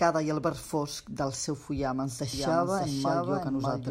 i el verd fosc del seu fullam ens deixava en mal lloc a nosaltres.